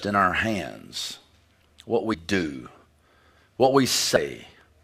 in our hands, what we do, what we say,